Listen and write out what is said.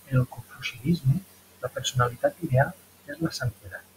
En el confucianisme, la personalitat ideal és la santedat.